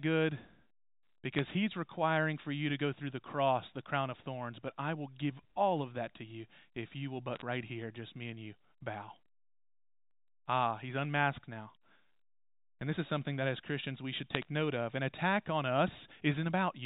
good? Because he's requiring for you to go through the cross, the crown of thorns, but I will give all of that to you if you will but right here, just me and you, bow. Ah, he's unmasked now. And this is something that as Christians we should take note of. An attack on us isn't about